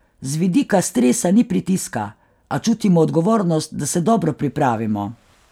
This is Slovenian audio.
Z vidika stresa ni pritiska, a čutimo odgovornost, da se dobro pripravimo.